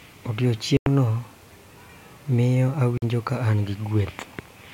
Odiechieng�no miyo awinjo ka an gi gueth